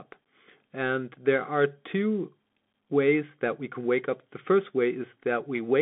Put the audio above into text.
up. And there are two ways that we can wake up. The first way is that we wake